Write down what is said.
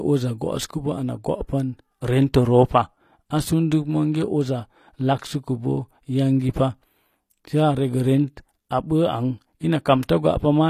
uza go'skəbo ana go'pan rentəro pa a sundək monge uza laksəbo yangi pa saa rəgə rent a ɓəə ang ina kamta gwapa maa